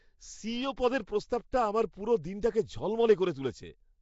CEO পদের প্রস্তাবটা আমার পুরো দিনটাকে ঝলমলে করে তুলেছে।